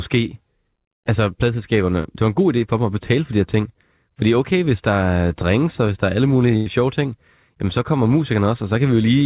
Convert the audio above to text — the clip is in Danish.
måske... Altså, pladselskaberne, det var en god idé for dem at betale for de her ting. Fordi okay, hvis der er drinks, og hvis der er alle mulige sjove ting, jamen så kommer musikerne også, og så kan vi jo lige